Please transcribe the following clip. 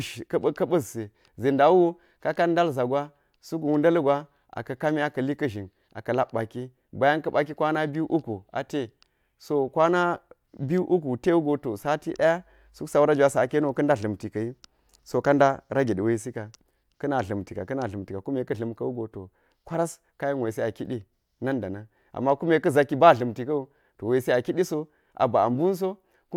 ɓa̱t ze ze ndawu ka kan nalza ijwa suk wunda̱l gwa aka̱ kami aka̱li ka̱ zhin aka̱ lak ɓaki ɓayan ka̱ ɓaki kwan biyu, uku ate so kwana biyu, uku tewu go to sati daya suk saura jwasi aka̱ yeniwo ka̱nda dlamti ka̱wi so kanda raget wesi ka ka̱na dla̱mtika, ka̱na dla̱mti ka kuma ka̱ dla̱m ka̱wugo to kwaras ka yen wesi a kiɗi nanda nan a kume ka̱ zaki ba dlaa̱mti ka̱wu to wesi a kia̱i so a ba̱ a mbunso